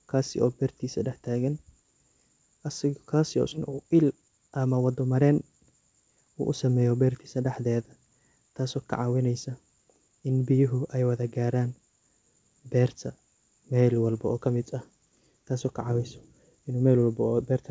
kasi oo bertisa daxtagan, kasi oo in u il ama wado maren u u sameyo bertisa daxded, taso kacawineyso in biyu ay wada garaan berta mel walba oo kamid ah, taso lacawiso in mel walbo oo berta